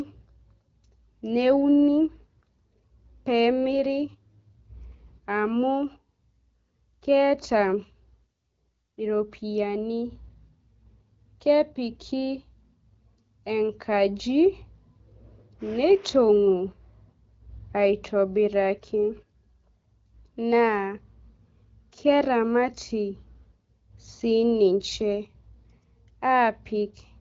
neuni pemiri amuu keeta iropiani. Kepiki enkaji neitong'u aitobiraki. Naa keramatii sii ninche apik